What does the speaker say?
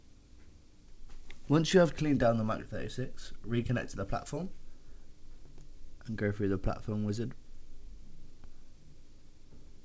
Once you have cleaned down the Mac 36, reconnect to the platform and go through the platform wizard.